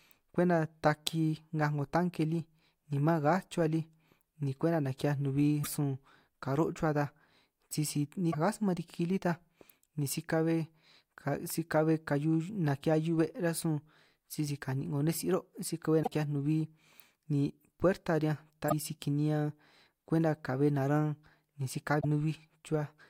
kwenta taki ngaj 'ngo tanki lí ni mán gas chuhua lí, ni kwenta naki'hiaj nubi rasun karo' chruhua ta sisi nitaj gas mán riki lí ta ni si ka'be ka' si ka'be kahiu naki'hiaj hiu'be' rasun sisi kanin' 'ngo nne tsi ruhuo' si kohue' naki'hiaj nubij, ni puerta riñanj ta'bi si kini'ñan kwenta ka'be naran ni si kabi nubij chruhua